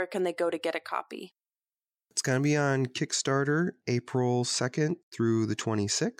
can they go to get a copy? It's going to be on Kickstarter April 2nd through the 26th,